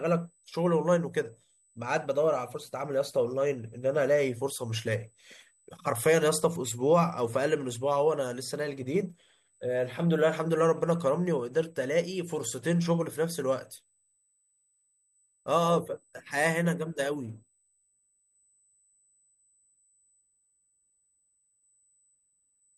تشغلك شغل اونلاين وكده ما قعدت بدور على فرصه عمل يا اسطى اونلاين ان انا الاقي فرصه مش لاقي حرفيا يا اسطى في اسبوع او في اقل من اسبوع هو انا لسه ناقل جديد آه، الحمد لله الحمد لله ربنا كرمني وقدرت الاقي فرصتين شغل في نفس الوقت اه اه ف- الحياه هنا جامده قوي